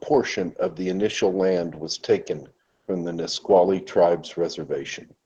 portion of the initial land was taken from the Nisqually tribe's reservation.